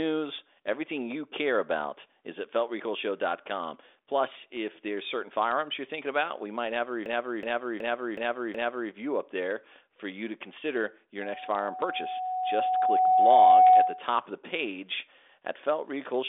news. Everything you care about is at FeltRecoilShow.com. Plus, if there's certain firearms you're thinking about, we might have a review up there for you to consider your next firearm purchase. Just click blog at the top of the page at